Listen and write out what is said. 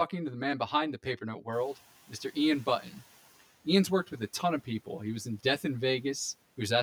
talking to the man behind the Papernut world, Mr. Ian Button. Ian's worked with a ton of people. He was in Death in Vegas. He was asked